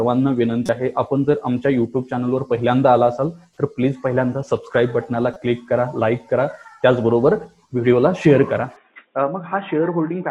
सर्वांना विनंती आहे आपण जर आमच्या युट्यूब चॅनलवर पहिल्यांदा आला असाल तर तर प्लीज पहिल्यांदा सबस्क्राईब बटनाला क्लिक करा लाईक करा त्याचबरोबर व्हिडिओला शेअर करा मग हा शेअर होल्डिंग